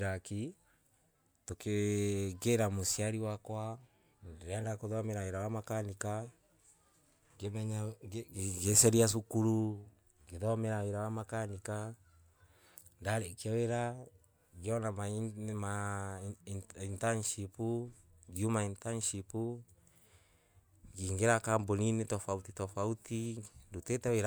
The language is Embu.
Goodluck tukangira muciari wakwa ndirenda kuthomora wira wa makanika ngisaria sukuru, ngithamera wira wa makanika, ndarakia wira ngiona ma internshipu, ndauna internshipu ngingara kamboninay tofauti tofauti ndutata wira